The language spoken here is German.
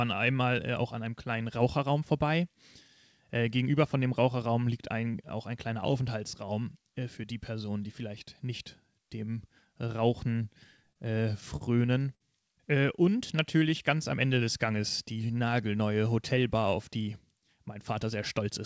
man einmal äh, auch an einem kleinen Raucherraum vorbei. Äh, gegenüber von dem Raucherraum liegt ein, auch ein kleiner Aufenthaltsraum äh, für die Personen, die vielleicht nicht dem Rauchen äh, frönen. Äh, und natürlich ganz am Ende des Ganges die nagelneue Hotelbar, auf die mein Vater sehr stolz ist.